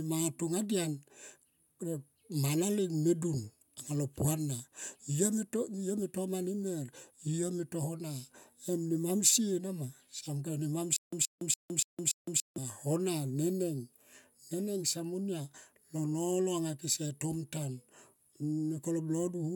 manga tonga dian. Mana leng me dun alo puana. Yo me toma nemer, yo me to hono em ne mamsie nama. Samung kone ne mamsie Hona neneng somo nia lo nolo ketom tan nekolo blodu